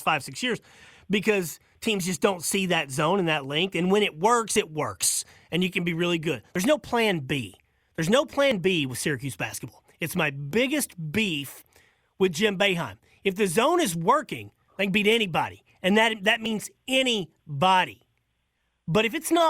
five, six years, because teams just don't see that zone and that length. And when it works, it works. And you can be really good. There's no plan B. There's no plan B with Syracuse basketball. It's my biggest beef with Jim Boeheim. If the zone is working, they can beat anybody. And that, that means anybody. But if it's not